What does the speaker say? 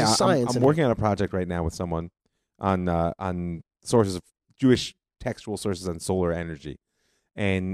There's science. I'm, I'm working on a project right now with someone on uh, on sources of Jewish textual sources on solar energy, and